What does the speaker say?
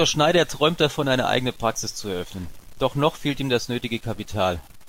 Schneider träumt davon, eine eigene Praxis zu eröffnen, doch noch fehlt ihm das nötige Kapital.